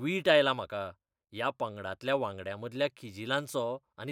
वीट आयला म्हाका ह्या पंगडांतल्या वांगड्यांमदल्या किजिलांचो आनी